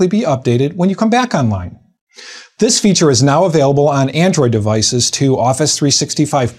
be updated when you come back online. This feature is now available on Android devices to Office 365